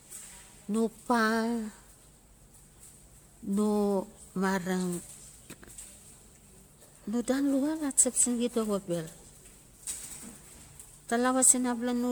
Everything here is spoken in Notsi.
no pa no mareng, no dan luxal a chap sin xida xobel. Talawa sin abalano